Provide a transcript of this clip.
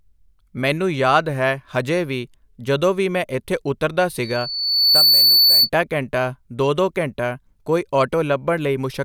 ਮੈਨੂੰ ਯਾਦ ਹੈ ਹਜੇ ਵੀ ਜਦੋਂ ਵੀ ਮੈਂ ਇੱਥੇ ਉਤਰਦਾ ਸੀਗਾ ਤਾਂ ਮੈਨੂੰ ਘੰਟਾ ਘੰਟਾ ਦੋ ਦੋ ਘੰਟਾ ਕੋਈ ਆਟੋ ਲੱਭਣ ਲਈ